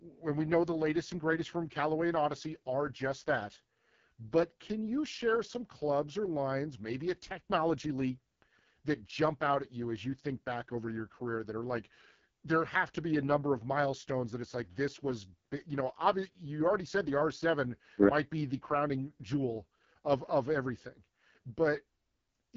when we know the latest and greatest from Callaway and Odyssey are just that but can you share some clubs or lines, maybe a technology leap that jump out at you as you think back over your career that are like there have to be a number of milestones that it's like this was you know obviously you already said the R7 right. might be the crowning jewel of of everything but